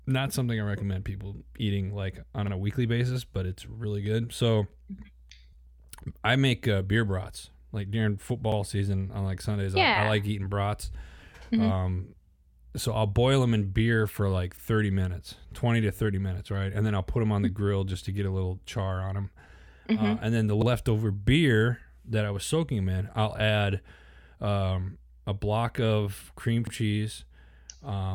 Not something I recommend people eating like on a weekly basis, but it's really good. So I make uh, beer brats like during football season on like Sundays. Yeah. I, I like eating brats. Mm-hmm. Um, so I'll boil them in beer for like 30 minutes, 20 to 30 minutes, right? And then I'll put them on the mm-hmm. grill just to get a little char on them. Uh, mm-hmm. Uh, and then the leftover beer that I was soaking them in, I'll add um, a block of cream cheese, um,